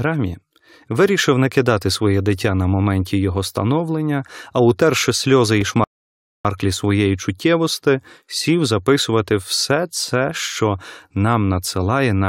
вирішив накидати своє дитя на моменті його становлення, а, утерши сльози і шмарклі своєї чуттєвости, сів записувати все це, що нам надсилає